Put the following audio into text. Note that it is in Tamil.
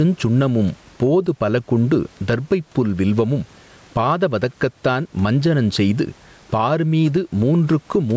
சுண்ணமும் போது பலகொண்டு தர்ப்பைப்புல் வில்வமும் பாத வதகத்தான் மஞ்சனஞ் செய்துபார் மீது மூன்றுக்கு